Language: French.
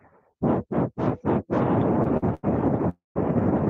Bochart démissionne